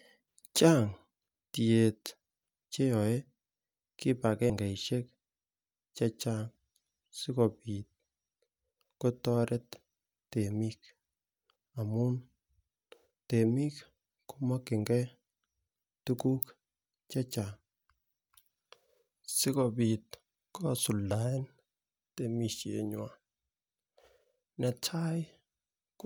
Chang' tiet che yae kip agengeishek che chang' si kopit kotaret temiik. Amu temiik ko makchingeituguk che chang si kopit kosuldaen temishenwan. Netai ko